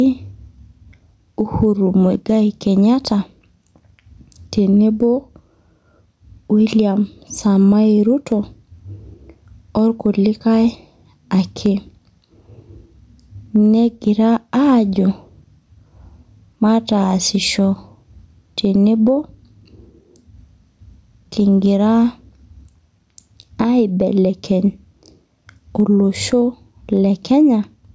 Uhuru Muigai Kenyatta, tenebo William Samae Ruto, orkulikae ake. Negira ajo, mataasisho tenebo, kigira aibelekeny olosho le Kenya,